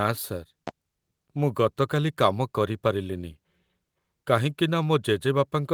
sir, ମୁଁ ଗତକାଲି କାମ କରିପାରିଲିନି କାହିଁକିନା ମୋ' ଜେଜେବାପାଙ୍କ